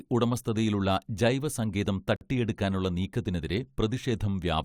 ഉടമസ്ഥതയിലുള്ള ജൈവസങ്കേതം തട്ടിയെടുക്കാനുള്ള നീക്കത്തിനെതിരെ പ്രതിഷേധം വ്യാപകം